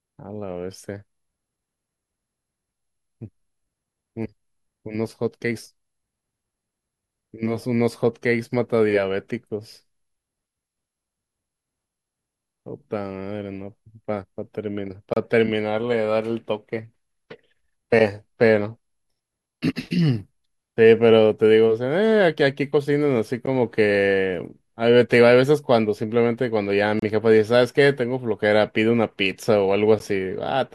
a la bestia, un- unos hot cakes, unos, unos hot cakes matadiabéticos, puta madre, no, para terminar, para terminarle de dar el toque. Eh, pero, sí, pero te digo, o sea, eh, aquí, aquí cocinan así como que, hay, ve- te digo, hay veces cuando simplemente cuando ya mi jefa dice, ¿sabes qué? Tengo flojera, pido una pizza o algo así. Digo, Ah, está